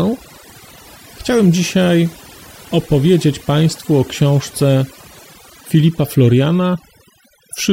chciałem dzisiaj opowiedzieć Państwu o książce Filipa Floriana